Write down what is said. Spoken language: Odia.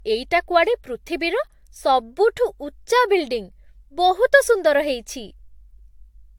ଏଇଟା କୁଆଡ଼େ ପୃଥିବୀର ସବୁଠୁ ଉଚ୍ଚା ବିଲ୍ଡିଂ । ବହୁତ ସୁନ୍ଦର ହେଇଛି!